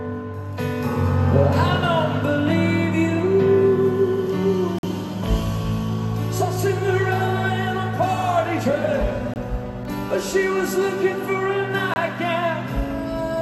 She was looking for a nightgown.